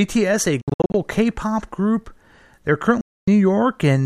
BTS, a global K-pop group. They're currently New York, and